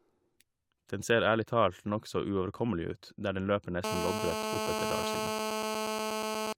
Den ser ærlig talt nokså uoverkommelig ut, der den løper nesten loddrett oppetter dalsiden.